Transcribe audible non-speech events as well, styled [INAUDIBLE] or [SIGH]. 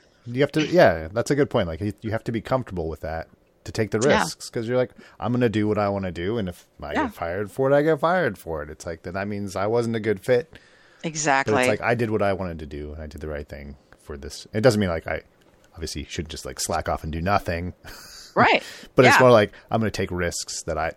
you have to. Yeah, that's a good point. Like you have to be comfortable with that to take the risks because yeah. you're like, I'm gonna do what I want to do, and if I yeah. get fired for it, I get fired for it. It's like then that means I wasn't a good fit. Exactly. But it's like I did what I wanted to do, and I did the right thing for this. It doesn't mean like I obviously shouldn't just like slack off and do nothing. [LAUGHS] Right. but yeah. it's more like I'm gonna take risks that I